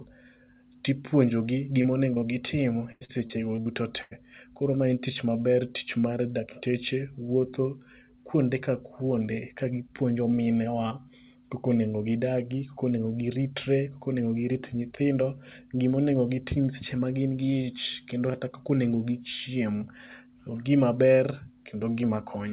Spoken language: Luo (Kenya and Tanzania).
tipuonjo gi gimonego gitim e seche go duto tee. Koro mae e tich maber tich mar dakteche wuotho kuonde ka kuonde ka gipuonjo minewa kaka onego gidagi, kaka onego giritre, kata onego girit nyithindo, gima onego gitim seche ma gin gi ich kendo kako nego gichiem. Ogima ober kendo ogima konyo.